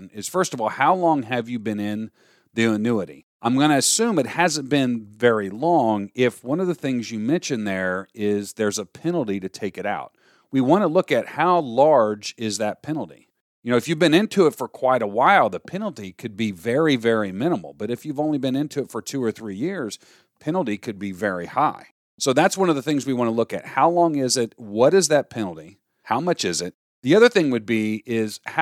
is first of all, how long have you been in? the annuity. I'm going to assume it hasn't been very long if one of the things you mentioned there is there's a penalty to take it out. We want to look at how large is that penalty. You know, if you've been into it for quite a while, the penalty could be very, very minimal. But if you've only been into it for two or three years, penalty could be very high. So that's one of the things we want to look at. How long is it? What is that penalty? How much is it? The other thing would be is